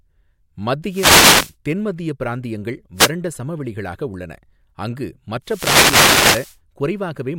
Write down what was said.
மத்திய மற்றும் தென் மத்திய பிராந்தியங்கள் வறண்ட சமவெளிகளாக உள்ளன, அங்கு மற்ற பிராந்தியங்களை விட குறைவாகவே